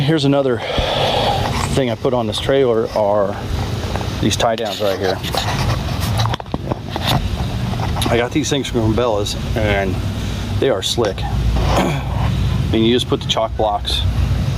here's another thing I put on this trailer are these tie downs right here. I got these things from Bella's, and they are slick. I mean, you just put the chalk blocks,